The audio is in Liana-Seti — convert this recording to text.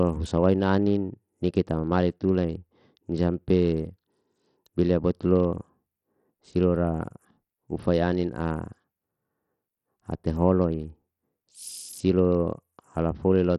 husa waina anin niketa mamalik tulai jampe beli obatlo silo ra ufayanin ateholoi silo ala fole